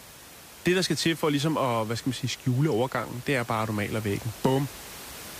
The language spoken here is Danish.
det, der skal til for ligesom at, hvad skal man sige, skjule overgangen, det er bare, at du maler væggen. Bum.